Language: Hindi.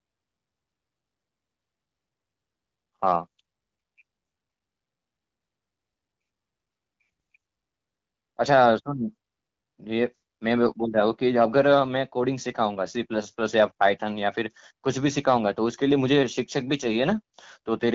हाँ अच्छा सुन ये मैं वो बोल रहा हूँ कि अगर मैं कोडिंग सिखाऊंगा सी प्लस प्लस या पाइथन या फिर कुछ भी सिखाऊंगा तो उसके लिए मुझे शिक्षक भी चाहिए ना तो